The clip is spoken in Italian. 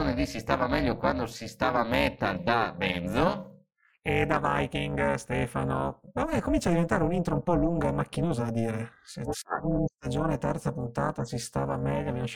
di Si stava meglio quando si stava metal da Benzo. E da Viking, Stefano. Beh, comincia a diventare un intro un po' lunga e macchinosa da dire. Esatto. Seconda stagione, terza puntata, si stava meglio, abbiamo